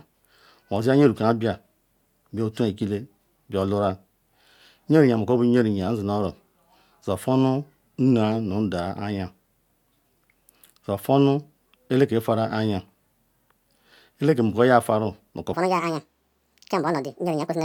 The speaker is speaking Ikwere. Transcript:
kpo ozi nye ruka bia buotuya ke-ekile bia olun nyeriga mako nbu nyeriya zino oro so-otunu nneya nu ndaya anga so-otunu eleke ara anya, eleken mako yafaru moko-otunu yaannye kam buonodi nyeriya nkwesiri